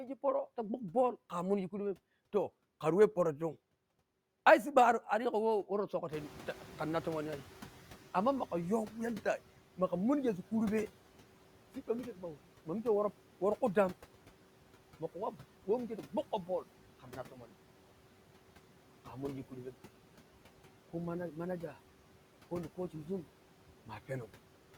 tayi poro ta ɓhug boll ka mungi kurben toh kari whe poo ti ton ai siɓɓa ari ariyrgon whe who rossogo tah kan and tomonni ci ammar magayo tah kan and toomonni cii ammar magayo yadda mmaga munyezuri kurbe siɓɓa mike toh mike ta khukoboy kkarinap tomonni ka mungi kurben ko ma penom,